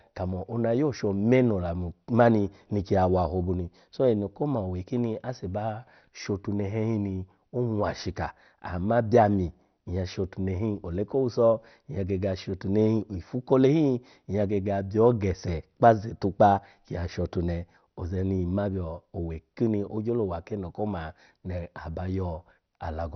kamo ona yo sho omeno lamu mani niki yawa ohobu ni. So, eno koma owe kini ase ba shotunehe hin ni onwashika ama bya ami, nyya shotunehe hin ole ko owuso, nyya gege ya shotunehe hin ifu kole hin, nyya gege abyo gese kpa ase tukpa ki ya shotunehe oza ni nma byo owe kini ogyolo wa keno koma aba yo alago